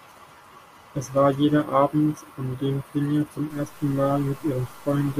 Es war jener Abend, an dem Finja zum ersten Mal mit ihren Freundinnen